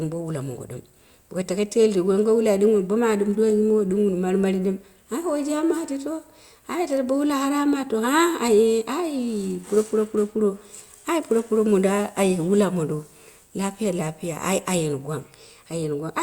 ɗɨm ɓo wula mongo ɗɨm bo ka tako teeldu ɗɨm bo wulai wun bo ma wun marmari ɗɨm anh! Woije a matito a ata bo wula ha a matito’ nghal aye, ehi puropuro pura, anyi puropuro mondo, ai mondo ay wula mondo, lapiya lapiya ayeni gwang, ayimi gwang,